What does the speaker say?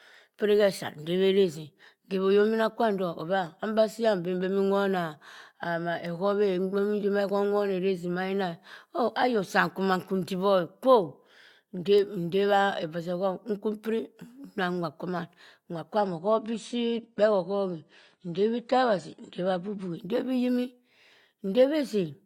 piri heh effia ndewi ereze ekewo oyomina kwam doh mba asi yan nwon ah ehop eh- etimi eho p nw oneh ereze minah ayo sam kwo man nwa kwam okwuh beh ship ewop hokhe ndewi etewase abah afufuh eyini ndewi esen